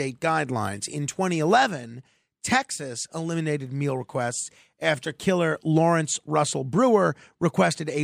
state guidelines. In 2011, Texas eliminated meal requests after killer Lawrence Russell Brewer requested a